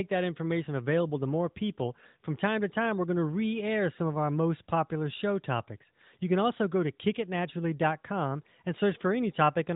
that information available to more people, from time to time we're going to re air some of our most popular show topics. You can also go to kickitnaturally.com and search for any topic in